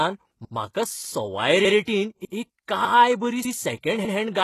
म्हाका सवाय रेटीन एक काय बरी सॅकंड हँड